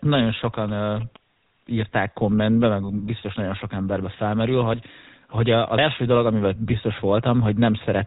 nagyon sokan uh, írták kommentbe, meg biztos nagyon sok emberbe felmerül, hogy hogy az első dolog, amivel biztos voltam, hogy nem szeretném